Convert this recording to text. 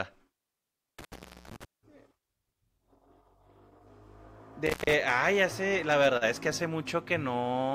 De, ay, hace, la verdad es que hace mucho que no,